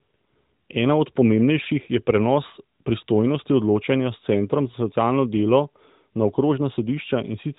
Ena od pomembnejših je prenos pristojnosti odločanja s centrov za socialno delo na okrožna sodišča, in sicer